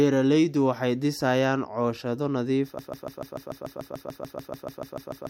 Beeraleydu waxay dhisayaan cooshado nadiif